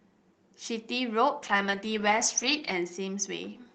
Chitty Road Clementi West Street and Sims Way